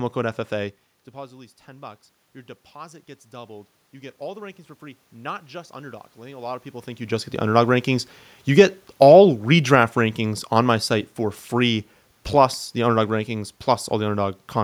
code FFA, deposit at least 10 bucks, your deposit gets doubled. You get all the rankings for free, not just underdog. I think a lot of people think you just get the underdog rankings. You get all redraft rankings on my site for free, plus the underdog rankings, plus all the underdog content.